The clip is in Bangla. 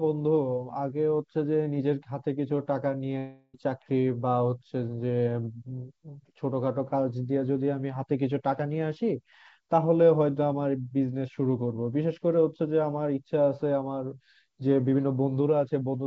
বন্ধু আগে হচ্ছে যে নিজের হাতে কিছু টাকা নিয়ে চাকরি বা হচ্ছে যে উম ছোটখাটো কাজ দিয়ে যদি আমি হাতে কিছু টাকা নিয়ে আসি তাহলে হয়তো আমার বিজনেস শুরু করব বিশেষ করে হচ্ছে যে আমার ইচ্ছা আছে আমার যে বিভিন্ন বন্ধুরা আছে বন্ধুদের